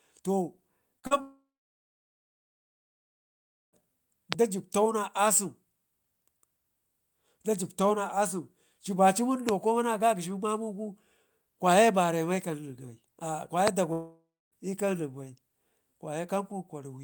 to kampa da jib tau na asem da jib tau na asem cii baci wunduwau kuma na gagəgin mamugu kwaya barema l'kam kwaye dagwaji l'kam kwaye dagwaji l'lkan nen bai kwaye kanƙun kwa ruyi